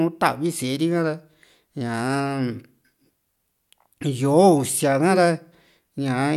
tavi sée ri ha´ra ñaa-m yó´o usia kara ñaa